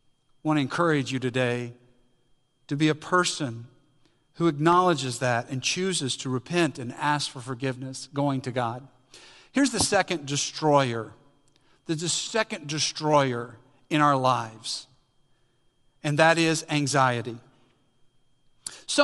I want to encourage you today to be a person who acknowledges that and chooses to repent and ask for forgiveness going to God. Here's the second destroyer the second destroyer in our lives and that is anxiety. So